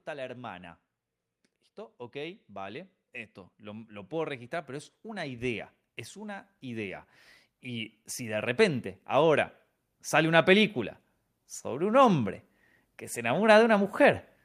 la hermana. ¿Listo? Ok, vale. Esto lo, puedo registrar, pero es una idea. Es una idea. Y si de repente ahora sale una película sobre un hombre que se enamora de una mujer,